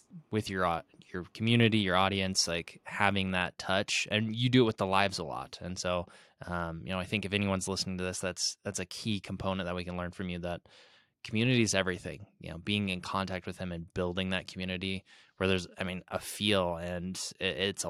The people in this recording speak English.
with your your community, your audience, like having that touch, and you do it with the lives a lot. And so, um, you know, I think if anyone's listening to this, that's that's a key component that we can learn from you. That community is everything. You know, being in contact with them and building that community where there's, I mean, a feel and it, it's